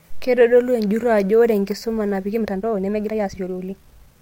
Keitodolu enjurro ajo ore enkisuma napiki mtandao nemegirai aasishore oleng'.